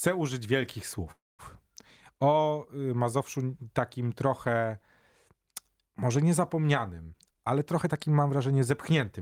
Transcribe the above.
chcę użyć wielkich słów o y, Mazowszu takim trochę, może niezapomnianym, ale trochę takim mam wrażenie zepchniętym